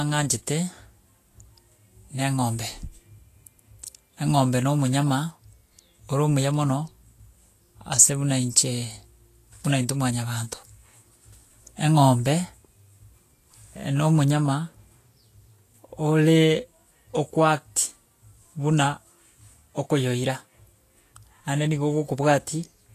ng'anchete na eng'ombe, eng'ombe na omonyama oro omuya mono ase buna incheee, buna intwe mwanyabanto. Eng'ombee eh na omonyama oreee okoacti buna okoyoira, naende nigo okogobwati